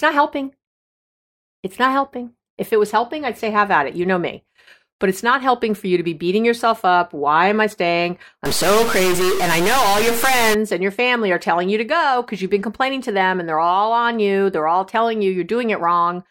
not helping it's not helping if it was helping i'd say have at it you know me but it's not helping for you to be beating yourself up. Why am I staying? I'm so crazy. And I know all your friends and your family are telling you to go because you've been complaining to them and they're all on you. They're all telling you you're doing it wrong.